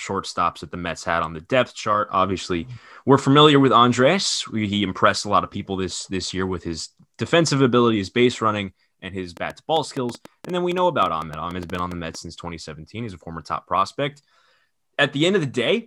shortstops that the Mets had on the depth chart. Obviously, mm-hmm. we're familiar with Andres. We, he impressed a lot of people this this year with his defensive ability, his base running, and his bat to ball skills. And then we know about Amed. Amed's been on the Mets since 2017. He's a former top prospect. At the end of the day,